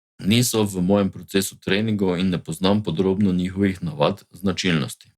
Niso v mojem procesu treningov in ne poznam podrobno njihovih navad, značilnosti ...